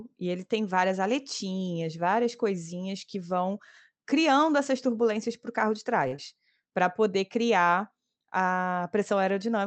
e ele tem várias aletinhas, várias coisinhas que vão criando essas turbulências para o carro de trás, para poder criar a pressão aerodinâmica